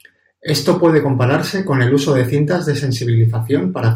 Esto puede compararse con el uso de cintas de sensibilización para